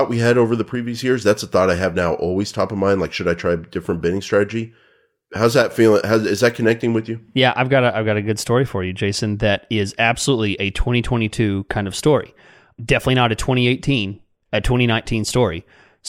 we had over the previous years. That's a thought I have now, always top of mind. Like, should I try a different bidding strategy? How's that feeling? How's, is that connecting with you? Yeah, I've got a, I've got a good story for you, Jason. That is absolutely a 2022 kind of story. Definitely not a 2018, a 2019 story.